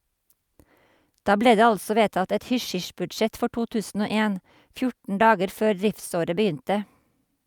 Da ble det altså vedtatt et hysj-hysj-budsjett for 2001, 14 dager før driftsåret begynte.